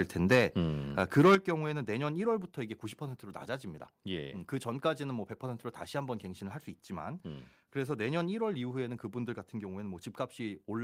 텐데 음. 아, 그럴 경우에는 내년 1월부터 이게 90%로 낮아집니다. 예. 음, 그 전까지는 뭐 100%로 다시 한번 갱신을 할 수 있지만 음. 그래서 내년 1월 이후에는 그분들 같은 경우에는 뭐 집값이